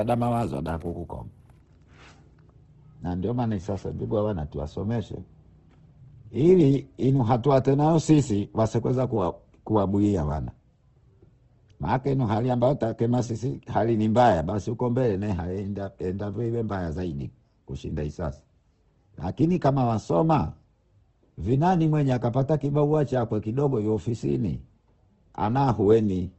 ada mawazo ada mawazo ada kukoma nandiomana hivi sasa ndugu wanawana tuwasomeshe ili ihatunao sisi wasiweza kuwabuhia wana make hali tekenua sisi ni mbaya basi huko mbele henda iwe mbaya zaidi kushinda hii sasa lakini kama wasoma hivi Mani akapata barua chako kidogo ofisini ana hauweni